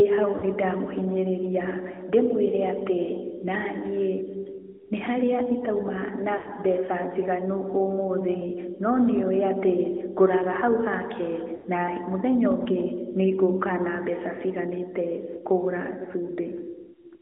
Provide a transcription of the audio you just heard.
hau nĩndamũhinyĩrĩria, ndĩmũrĩe atĩ, naniĩ, nĩharĩa, ,itauma na mbeca njiganu ũmũthĩ, no nĩoĩ atĩ, ngũraga haũ hake, na mũthenya ũngĩ nĩngũka na mbeca ciganĩte kũgũra cumbĩ.